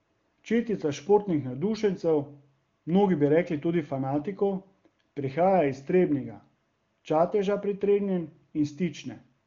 Četica športnih navdušencev, mnogi bi rekli tudi fanatikov, prihaja iz Trebnjega, Čateža pri Trebnjem in Stične.